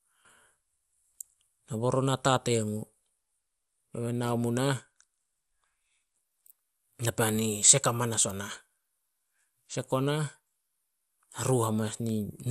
na baron nata temu." Be men nao mu nah, napean ih sek amanas o nah. Sek onah, na ruh manas in